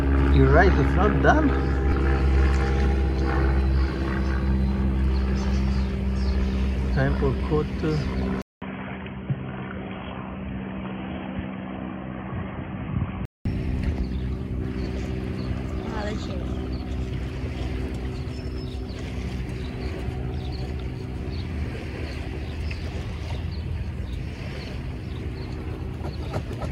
You're right, it's not done. Time for quarter. Uh,